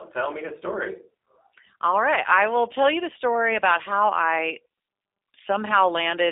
tell me a story. All right, I will tell you the story about how I somehow landed